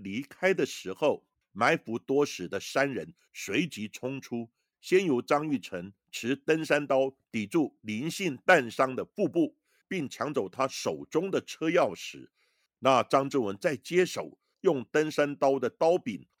离开的时候，埋伏多时的三人随即冲出，先由张玉成持登山刀抵住林姓弹伤的腹部，并抢走他手中的车钥匙。那张志文再接手，用登山刀的刀柄